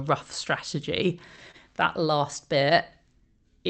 rough strategy. That last bit,